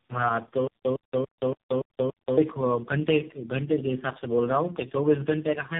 हाँ तो देखो घंटे घंटे के हिसाब से बोल रहा हूँ कि चौबीस घंटे का है